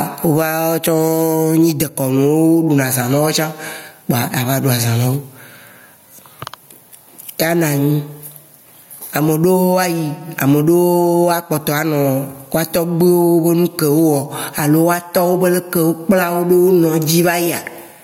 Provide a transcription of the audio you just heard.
wa tsã nyi dékɔnuwo wo ɖuna azã né watsã. Kpoa a va ɖu azã nawò, ye ana nu. Ameaɖewo a yi, ameaɖewo a kpɔtɔ anɔ wòa togbuiwo be nu ke o wɔ, alo woa tɔwo be le ke o kplawo be o nɔ dzi vayia,